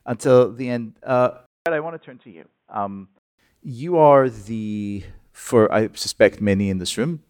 until the end. Uh, Bret, I want to turn to you. Um, you are the, for I suspect many in this room,